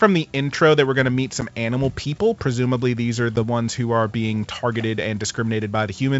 from the intro that we're going to meet some animal people. Presumably, these are the ones who are being targeted and discriminated by the humans.